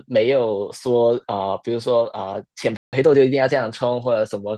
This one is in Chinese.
没有说啊、呃比如说啊、呃浅焙豆就一定要这样冲，或者什么